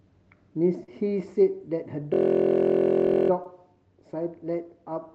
Miss He say that her dog sidled up